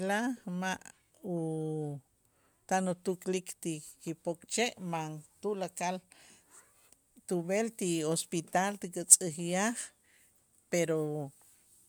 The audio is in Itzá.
ma' u tan utuklik ti kipokche' man tulakal tub'el ti hospital ti kitz'äkyaj, pero